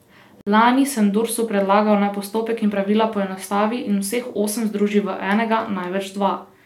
Lani sem Dursu predlagal, naj postopek in pravila poenostavi in vseh osem združi v enega, največ dva.